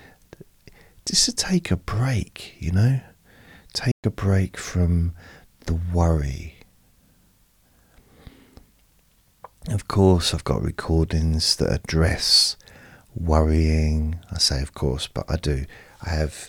just to take a break, you know, take a break from the worry. Of course, I've got recordings that address worrying. I say, of course, but I do. I have